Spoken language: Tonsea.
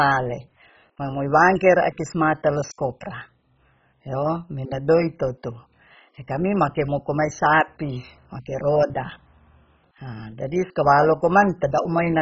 mawimangker akismateleskoka yo menadoitoto e kami make mokomai sapi make roda a jadi kobalo koman teday umanni